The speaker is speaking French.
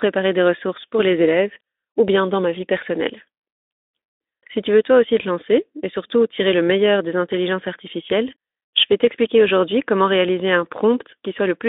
préparer des ressources pour les élèves ou bien dans ma vie personnelle. Si tu veux toi aussi te lancer et surtout tirer le meilleur des intelligences artificielles, je vais t'expliquer aujourd'hui comment réaliser un prompt qui soit le plus